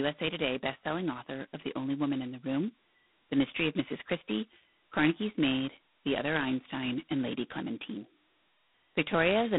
USA Today bestselling author of The Only Woman in the Room, The Mystery of Mrs. Christie, Carnegie's Maid, The Other Einstein, and Lady Clementine. Victoria is an